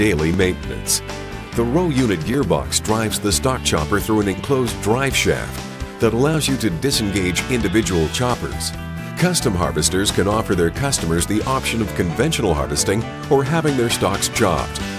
daily maintenance. The row unit gearbox drives the stalk chopper through an enclosed drive shaft that allows you to disengage individual choppers. Custom harvesters can offer their customers the option of conventional harvesting or having their stalks chopped.